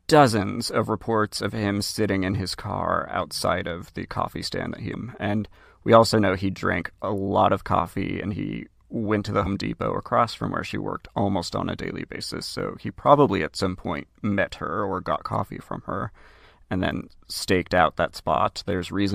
dozens of reports of him sitting in his car outside of the coffee stand that he from. And we also know he drank a lot of coffee and he went to the Home Depot across from where she worked almost on a daily basis. So he probably at some point met her or got coffee from her and then staked out that spot. There's reason